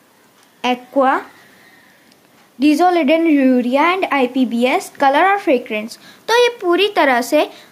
aqua, डिजोलिडन urea and IPBS colour और fragrance तो ये पूरी तरह से